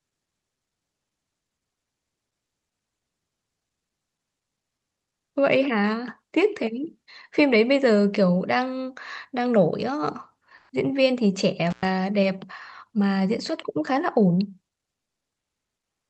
Vậy hả? Tiếc thế. Phim đấy bây giờ kiểu đang đang nổi á. Diễn viên thì trẻ và đẹp mà diễn xuất cũng khá là ổn.